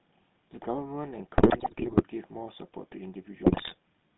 the government and community will give more support to individuals